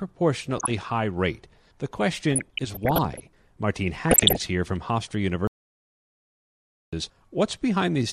disproportionately high rate. The question is why? Martine Hackett is here from Hofstra University Sciences. What's behind these